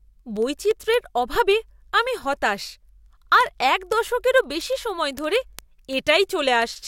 বৈচিত্র্যের অভাবে আমি হতাশ আর এক দশকেরও বেশি সময় ধরে এটাই চলে আসছে।